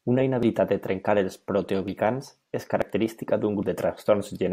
Una inhabilitat de trencar els proteoglicans és característica d'un grup de trastorns